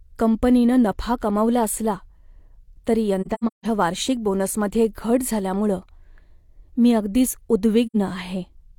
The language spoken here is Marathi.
कंपनीनं नफा कमावला असला तरी यंदा माझ्या वार्षिक बोनसमध्ये घट झाल्यामुळं मी अगदीच उद्विग्न आहे.